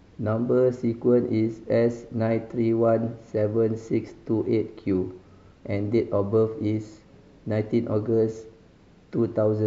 number sequence is S nine three one seven six two Eight Q and date of birth is nineteen August two thousand